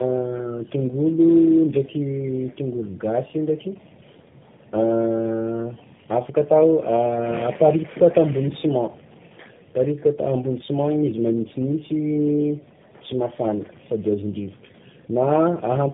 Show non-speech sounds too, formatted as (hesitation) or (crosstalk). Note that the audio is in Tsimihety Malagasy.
tongolo ndraiky tongolo gasy ndraiky, (hesitation) afaka atao (hesitation) aparitaka atao ambony siman, aparitaka atao ambony siman igny izy magnintsignintsy tsy mafagna sady azon-drivotro na